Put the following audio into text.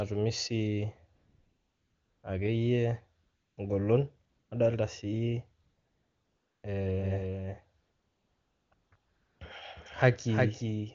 matumizi ake iye enkolon, nadolita sii haki